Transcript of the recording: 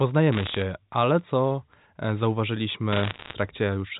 Poznajemy się, ale co E, zauważyliśmy w trakcie już